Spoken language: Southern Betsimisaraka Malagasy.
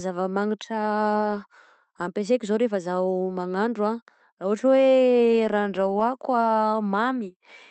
zava-magnitra ampiasaiko zao refa zaho mahandro a, ohatra oe ra andrahoako mamy